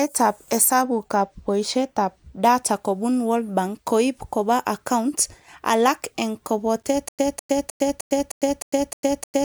Yaetab hesabukab boishetab data kobun Word Bank koib koba account, alak eng kabotetab